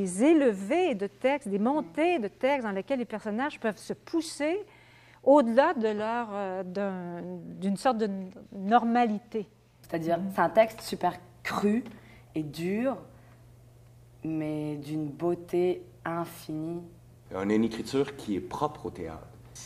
élevés de textes, des montées de textes dans lesquels les personnages peuvent se pousser au-delà de euh, d'une sorte de normalité. C'est-à-dire, mm. c'est un texte super cru et dur, mais d'une beauté infinie. On a une écriture qui est propre au théâtre.